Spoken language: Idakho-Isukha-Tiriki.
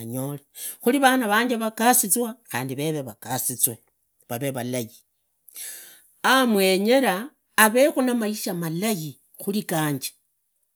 anyole khuri vana vanje vagasiswa khandi veve vagasiswe vavee vulai amwenyera aveekhu namaisha malai khuri ganje